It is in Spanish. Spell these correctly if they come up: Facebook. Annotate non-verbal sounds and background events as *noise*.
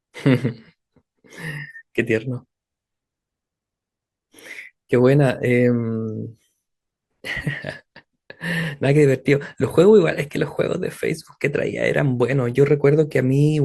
*laughs* Qué tierno. Qué buena. em, nada, que divertido. Los juegos igual, es que los juegos de Facebook que traía eran buenos. Yo recuerdo que a mí